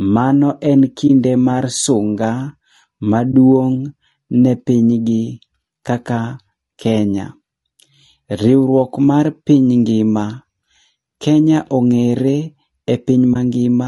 Mano en kinde mar sunga maduong' ne pinygi kaka Kenya. Riwruok mar piny ngima, Kenya ong'ere epiny mangima